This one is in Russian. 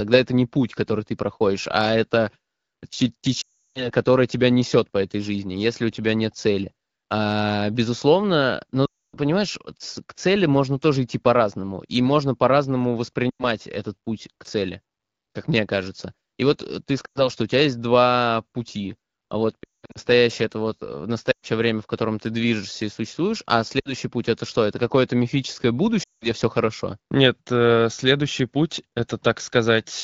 тогда это не путь, который ты проходишь, а это течение, которое тебя несет по этой жизни, если у тебя нет цели. А, безусловно, но ну, понимаешь, к цели можно тоже идти по-разному, и можно по-разному воспринимать этот путь к цели, как мне кажется. И вот э, ты сказал, что у тебя есть два пути. А вот первый настоящий это вот э, настоящее время, в котором ты движешься и существуешь, а следующий путь это что? Это какое-то мифическое будущее, все хорошо? Нет, э, следующий путь это, так сказать,